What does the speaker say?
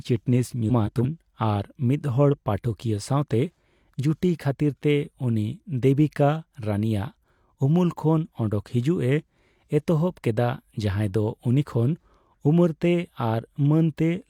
ᱪᱤᱴᱱᱤᱥ ᱧᱩᱛᱩᱢᱟᱱ ᱟᱨ ᱢᱤᱫ ᱦᱚᱲ ᱯᱟᱴᱷᱚᱠᱤᱭᱟᱹ ᱥᱟᱣᱛᱮ ᱡᱩᱴᱤ ᱠᱷᱟᱹᱛᱤᱨᱛᱮ ᱩᱱᱤ ᱫᱮᱵᱤᱠᱟ ᱨᱟᱹᱱᱤᱭᱟᱜ ᱩᱢᱩᱞ ᱠᱷᱚᱱ ᱚᱰᱚᱠ ᱦᱤᱡᱩᱜᱼᱮ ᱮᱛᱚᱦᱚᱯ ᱠᱮᱫᱟ, ᱡᱟᱦᱟᱸᱭ ᱫᱚ ᱩᱱᱤ ᱠᱷᱚᱱ ᱩᱢᱟᱹᱨ ᱛᱮ ᱟᱨ ᱢᱟᱹᱱ ᱛᱮ